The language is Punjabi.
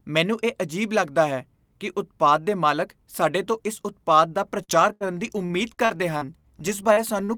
ਮੈਨੂੰ ਇਹ ਅਜੀਬ ਲੱਗਦਾ ਹੈ ਕਿ ਉਤਪਾਦ ਦੇ ਮਾਲਕ ਸਾਡੇ ਤੋਂ ਇਸ ਉਤਪਾਦ ਦਾ ਪ੍ਰਚਾਰ ਕਰਨ ਦੀ ਉਮੀਦ ਕਰਦੇ ਹਨ ਜਿਸ ਬਾਰੇ ਸਾਨੂੰ